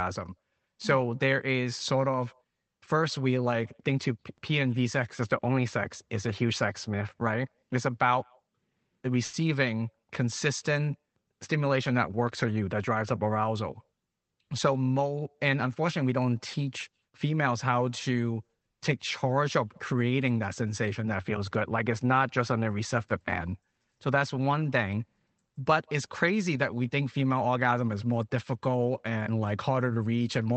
orgasm. So hmm. there is sort of first we like think to and V sex is the only sex is a huge sex myth, right? It's about receiving consistent stimulation that works for you that drives up arousal. So mo and unfortunately we don't teach females how to take charge of creating that sensation that feels good. Like it's not just on the receptive end. So that's one thing. But it's crazy that we think female orgasm is more difficult and like harder to reach and more